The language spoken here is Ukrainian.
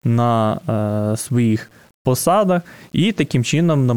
на е, своїх посадах, і таким чином